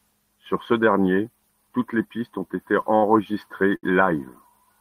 Sur ce dernier, toutes les pistes ont été enregistrées live.